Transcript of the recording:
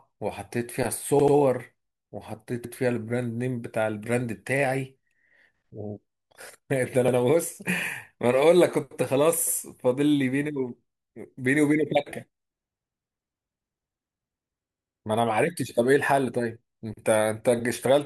وحطيت فيها الصور وحطيت فيها البراند نيم بتاع البراند بتاعي ده انا بص ما انا اقول لك كنت خلاص فاضل لي بيني و... بيني وبينه فكه ما انا ما عرفتش طب ايه الحل طيب انت انت اشتغلت